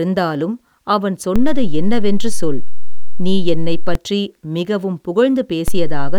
இருந்தாலும் அவன் சொன்னது என்னவென்று சொல் நீ என்னை பற்றி மிகவும் புகழ்ந்து பேசியதாக